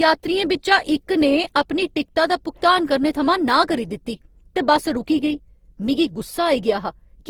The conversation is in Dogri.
यात्रियें बिच्चा इक ने अपनी टिकटा दा भुगतान करने थमां नांह् करी दित्ती ते बस्स रुकी गेई। मिगी गुस्सा आई गेआ हा